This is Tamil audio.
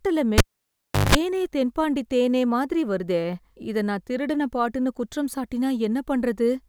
தேனே தென்பாண்டித்தேனே மாதிரி வருதே. இதை நான் திருடின பாட்டுனு குற்றம் சாட்டினா என்ன பண்றது